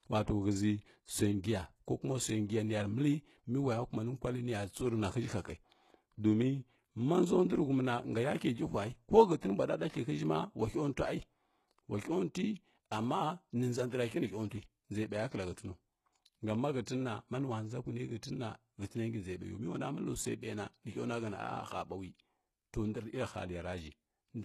wato həʒə swai ngiya ko kumo swai ngiya nə ya rə məlly mə waya kuma nə kwallu nə ya rə tsəlvi və na həʒhi hahəy dumin man ndʒa ndwi rə humi ko hətən mbwa ɗadathla’ həʒhə wa hya nthwa ai wa hyantwə amma nə ndʒa dəghra nə nə hya nthwai ndʒə baya kəlla hətan gam ma hətəna ma nuwci ndʒa hənə hətəna hətənə ngi ndʒə ɓoyu mi wana məllə swai bai na nə hya nwo kaha na a-a ha ɓawai to ndəghr iriya halləya ra ʒhi ndəghr